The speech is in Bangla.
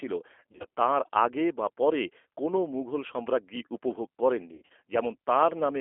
যা তাঁর আগে বা পরে কোনো মুঘল সম্রাজ্ঞী উপভোগ করেননি, যেমন তাঁর নামে